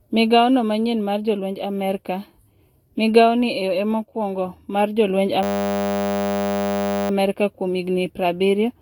Migao no manyien mar jolwenj Amerka, migaoni e mokwongo mar jolweny amerka kuom higni 70,